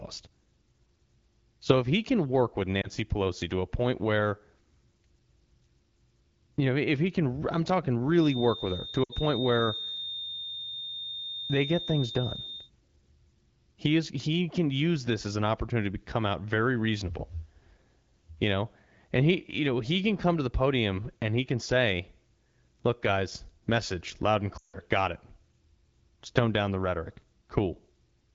lost. So if he can work with Nancy Pelosi to a point where you know, if he can I'm talking really work with her to point where they get things done. He is he can use this as an opportunity to come out very reasonable. You know, and he you know, he can come to the podium and he can say, "Look guys, message loud and clear. Got it. tone down the rhetoric. Cool."